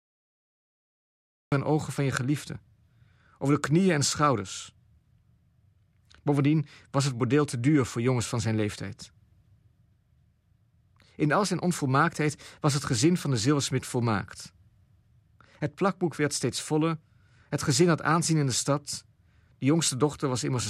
en ogen van je geliefde, over de knieën en schouders. Bovendien was het bordeel te duur voor jongens van zijn leeftijd. In al zijn onvolmaaktheid was het gezin van de zilversmid volmaakt. Het plakboek werd steeds voller, het gezin had aanzien in de stad, de jongste dochter was immers een